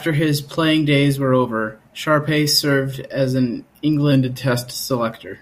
After his playing days were over, Sharpe served as an England Test selector.